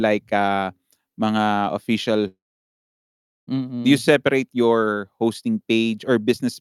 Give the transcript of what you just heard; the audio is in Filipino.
like a mga official Mm-hmm, mm-hmm. Do you mm-hmm. separate your hosting page or business